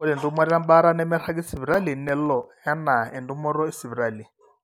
ore entumoto ebaata nemeiragi sipitali nelo enaa entumoto esipitali